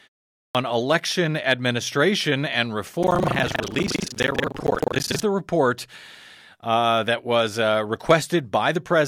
on election administration and reform has released their report. This is the report uh, that was uh, requested by the president